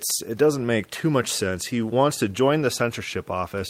it's it doesn't make too much sense. He wants to join the censorship office,